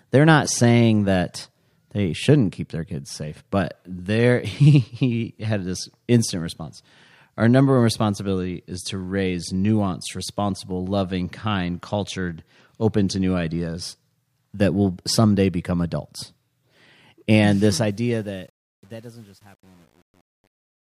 they're not saying that they shouldn't keep their kids safe, but there he, had this instant response. Our number one responsibility is to raise nuanced, responsible, loving, kind, cultured, open to new ideas that will someday become adults. And this idea that that doesn't just happen when they're 18. If you if